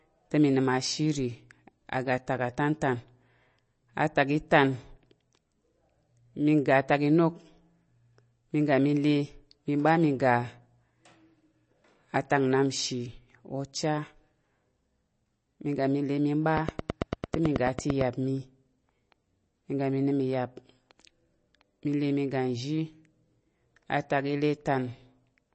te mi nəm ashiri aga tak atan tan atak i tan mi ga tak inok mi ga mi le mi ɓa mi ga atak nnap nshi ocha mi ga mi le nəm ba te miga ti iyap mi miga mini mi iyap mi le mi ga nzhi a take ile itan